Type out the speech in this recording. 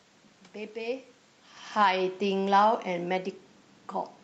Bebe Hai Di Lao and Mediacorp